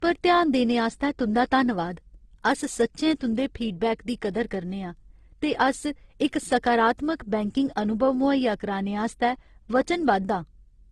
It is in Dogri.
पर ध्यान देने आस्तै तुं'दा धन्नवाद। अस सच्चैं तुं'दे फीडबैक दी कदर करने आं, ते अस इक सकारात्मक बैंकिंग अनुभव मुहैया कराने आस्तै वचनबद्ध आं।